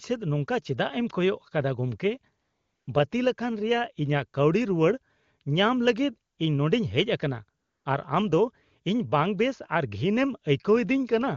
ᱥᱮᱫ ᱱᱚᱝᱠᱟ ᱪᱮᱫᱟᱜ ᱮᱢ ᱠᱚᱭᱚᱜ ᱟᱠᱟᱫᱟ ᱜᱚᱢᱠᱮ ? ᱵᱟᱹᱛᱤᱞ ᱟᱠᱟᱱ ᱨᱮᱭᱟᱜ ᱤᱧᱟᱜ ᱠᱟᱹᱣᱰᱤ ᱨᱩᱣᱟᱹᱲ ᱧᱟᱢ ᱞᱟᱹᱜᱤᱫ ᱤᱧ ᱱᱚᱰᱮᱧ ᱦᱮᱡ ᱟᱠᱟᱱᱟ ᱟᱨ ᱟᱢ ᱫᱚ ᱤᱧ ᱵᱟᱝᱵᱮᱥ ᱟᱨ ᱜᱷᱤᱱ ᱮᱢ ᱟᱹᱭᱠᱟᱹᱣ ᱮᱫᱤᱧ ᱠᱟᱱᱟ